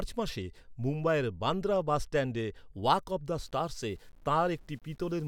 March মাসে মুম্বাইয়ের বান্দ্রা বাসস্ট্যান্ডে ওয়াক অফ দ্য স্টারসে তাঁর একটি পিতলের